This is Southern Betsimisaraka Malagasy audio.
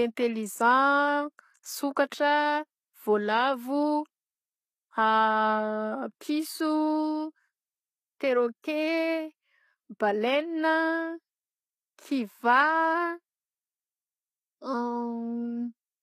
intelligent sokatra; vaolavo an, piso, perroquet, baleina kivà an